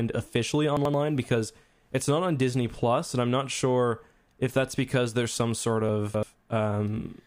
officially online because it's not on Disney Plus, and I'm not sure if that's because there's some sort of um,